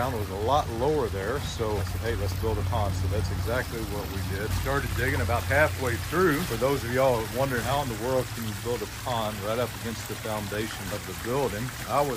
was a lot lower there. So I said, hey, let's build a pond. So that's exactly what we did. Started digging about halfway through. For those of y'all wondering how in the world can you build a pond right up against the foundation of the building, I was